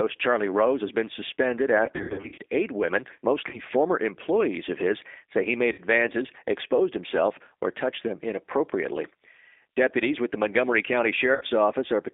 host Charlie Rose has been suspended after at least eight women, mostly former employees of his, say he made advances, exposed himself, or touched them inappropriately. Deputies with the Montgomery County Sheriff's Office are